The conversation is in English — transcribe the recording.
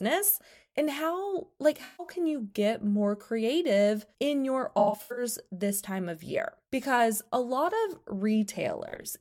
business and how like can you get more creative in your offers this time of year because a lot of retailers